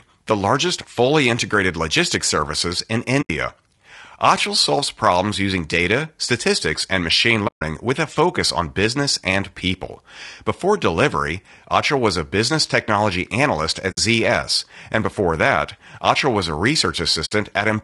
the largest fully integrated logistics services in India. Achal solves problems using data, statistics, and machine learning with a focus on business and people. Before Delhivery, Achal was a business technology analyst at ZS, and before that, Achal was a research assistant at